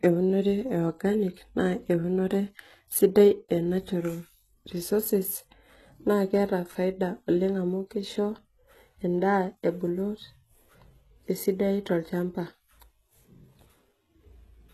eunore e organic naa eunore sidaie natural resources ,naa keeta faida oleng amu kisho edaa ebulu esidai tolchampa.